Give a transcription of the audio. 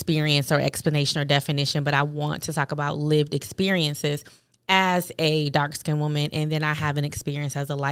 experience or explanation or definition, but I want to talk about lived experiences as a dark skinned woman. And then I have an experience as a light